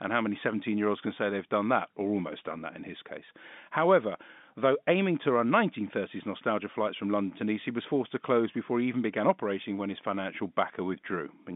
And how many 17 year olds can say they've done that, or almost done that in his case? However, though aiming to run 1930s nostalgia flights from London to Nice, he was forced to close before he even began operating when his financial backer withdrew. And